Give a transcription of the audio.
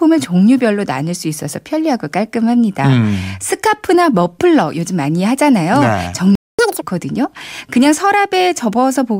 종류별로 나눌 수 있어서 편리하고 깔끔합니다. 음. 스카프나 머플러 요즘 많이 하잖아요. 네. 정리하기도 좋거든요. 그냥 서랍에 접어서